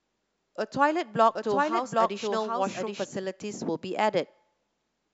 a toilet block to house additional washroom facilities will be added